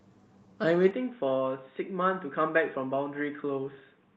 I am waiting for Sigmund to come back from Boundary Close